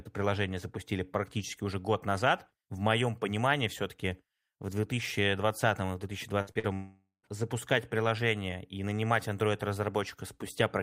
это приложение запустили практически уже год назад. В моем понимании все-таки в 2020 и 2021 запускать приложение и нанимать Android-разработчика спустя